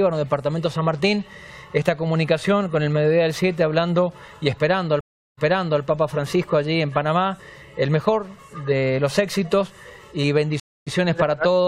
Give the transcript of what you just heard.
Líbano, Departamento San Martín, esta comunicación con el Mediodía del 7, hablando y esperando al Papa Francisco allí en Panamá. El mejor de los éxitos y bendiciones para todos.